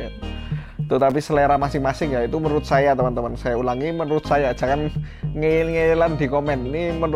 set tetapi selera masing-masing ya itu menurut saya teman-teman saya ulangi menurut saya jangan ngeyel-ngeyelan di komen ini